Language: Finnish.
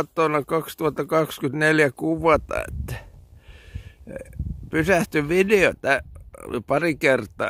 2024 kuvata. Että e, pysähtyi video pari kertaa,